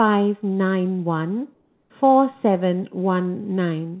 five nine one four seven one nine